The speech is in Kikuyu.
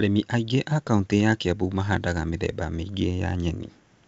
Arĩmi aingĩ a kaunitĩ ya Kĩambu mahandaga mĩthemba mĩingĩ ya nyeni.